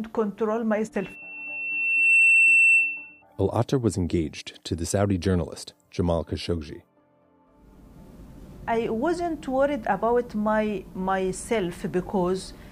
control myself. Elatr was engaged to the Saudi journalist Jamal Khashoggi. I wasn't worried about my myself because